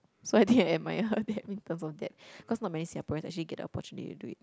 so I think I admire her that in terms of that cause not many Singaporeans actually get the opportunity to do it